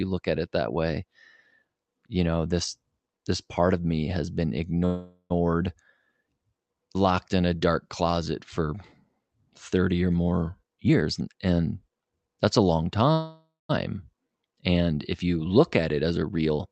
you look at it that way you know this this part of me has been ignored locked in a dark closet for 30 or more years. And, that's a long time. And if you look at it as a real